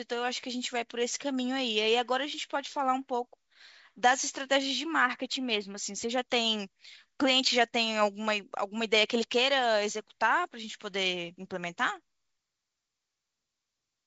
Então eu acho que a gente vai por esse caminho aí. E agora a gente pode falar um pouco das estratégias de marketing mesmo, assim. Você já tem o cliente já tem alguma, alguma ideia que ele queira executar para a gente poder implementar?